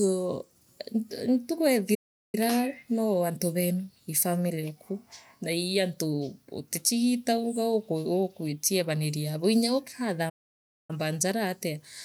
ntu ntuku eethira noo antu benu ii family eka naa antu bu utichigitaa uga ug ugaa uguchie baniriabo nyaukathamba njara atia